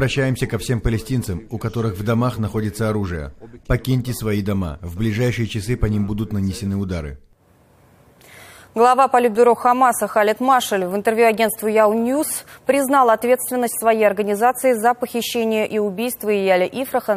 обращаемся ко всем палестинцам, у которых в домах находится оружие. Покиньте свои дома, в ближайшие часы по ним будут нанесены удары. Глава Политбюро Хамаса Халид Машель в интервью агентству Яу Ньюс признал ответственность своей организации за похищение и убийство Ияля Ифраха,